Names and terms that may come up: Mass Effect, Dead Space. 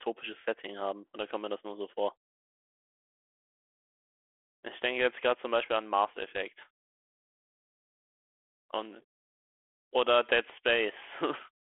dystopisches Setting haben. Oder kommt mir das nur so vor? Ich denke jetzt gerade zum Beispiel an Mass Effect. Und, oder Dead Space.